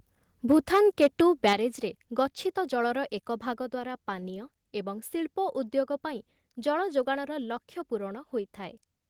ଭୂଥାଙ୍କେଟ୍ଟୁ ବ୍ୟାରେଜ୍‌ରେ ଗଚ୍ଛିତ ଜଳର ଏକ ଭାଗ ଦ୍ୱାରା ପାନୀୟ ଏବଂ ଶିଳ୍ପ ଉଦ୍ୟୋଗ ପାଇଁ ଜଳ ଯୋଗାଣର ଲକ୍ଷ୍ୟ ପୂରଣ ହୋଇଥାଏ